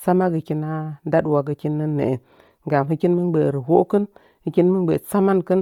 tsamagəkina ndaɗuwagəkin nɨnnə'ə gam hɨkin mɨ mgbəə rəhokin hɨkin mɨ mgbəə tsamankɨn